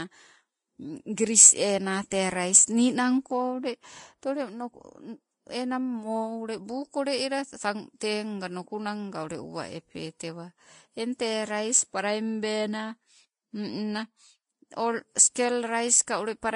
giris ena tee rais. Ninangko ule, te ule enang moo ule buu kole ela tang tee nga nukunanga ule uwa epee tewa. Eng tee rais palaimbena, ninang o skel rais ka ule